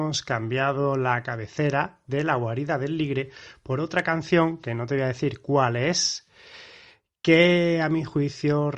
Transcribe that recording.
hemos cambiado la cabecera de La guarida del ligre por otra canción que no te voy a decir cuál es, que a mi juicio